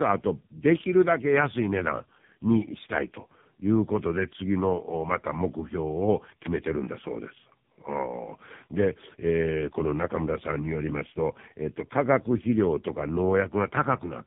とあと、できるだけ安い値段にしたいということで、次のまた目標を決めてるんだそうです。で、えー、この中村さんによりますと、えっと、化学肥料とか農薬が高くなっ